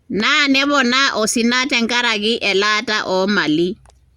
naa nepoona osina tenkaraki elaata o malii.